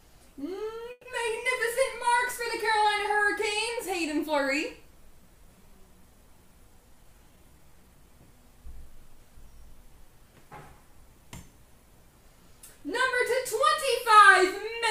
Magnificent marks for the Carolina Hurricanes, Hayden Fleury. Number to 25,